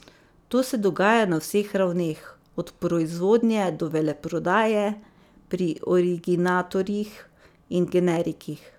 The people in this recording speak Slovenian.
To se dogaja na vseh ravneh, od proizvodnje do veleprodaje, pri originatorjih in generikih.